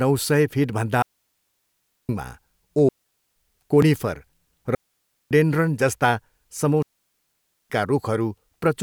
नौ सय फिटभन्दा दार्जिलिङमा कोनिफर रोडोडेन्ड्रन जस्ता वनका रुखहरू प्रचुर